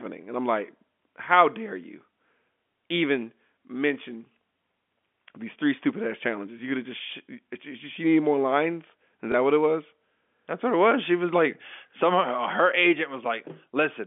happening. And I'm like, how dare you even mention these three stupid ass challenges. You could have just she needed more lines. Is that what it was? That's what it was. She was like, "Some uh, her agent was like, listen,